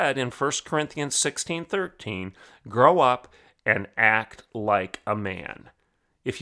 in 1 corinthians 16 13 grow up and act like a man if